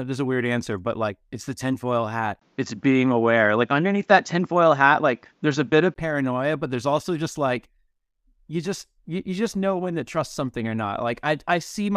there's a weird answer, but like it's the tinfoil hat. It's being aware. Like underneath that tinfoil hat, like there's a bit of paranoia, but there's also just like, you just you, you just know when to trust something or not. Like I I see